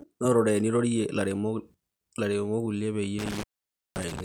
notore nirorie lairemok kulie peyie